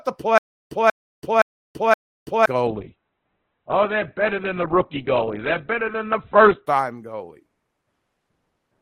the players goalie? Oh, they're better than the rookie goalie. They're better than the first time goalie.